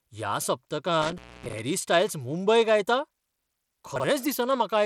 ह्या सप्तकांत Harry Styles Mumbai गायता? खरेंच दिसना म्हाका